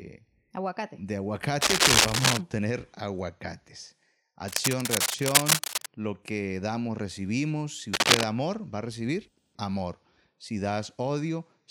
aguacate, de aguacate pues vamos a obtener aguacates acción, reacción, lo que damos, recibimos. Si usted da amor, va a recibir amor. Si das odio,